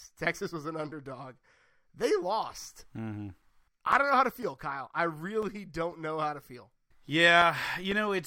Texas was an underdog, they lost. Mm-hmm. I don't know how to feel, Kyle. I really don't know how to feel. Yeah, you know